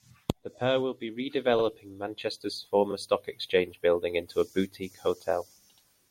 The pair will be redeveloping Manchester's former stock exchange building into a boutique hotel.